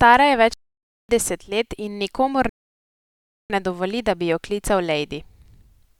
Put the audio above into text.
Stara je več devetdeset let in nikomur ne dovoli, da bi jo klical lejdi.